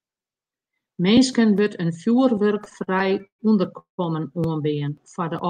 Minsken wurdt in fjoerwurkfrij ûnderkommen oanbean foar de